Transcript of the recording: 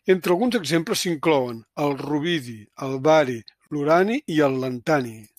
Entre alguns exemples s'inclouen: el rubidi, el bari, l'urani, i el lantani.